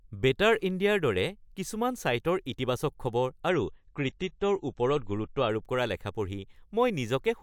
"better ইণ্ডিয়া"ৰ দৰে কিছুমান ছাইটৰ ইতিবাচক খবৰ আৰু কৃতিত্বৰ ওপৰত গুৰুত্ব আৰোপ কৰা লেখা পঢ়ি মই নিজকে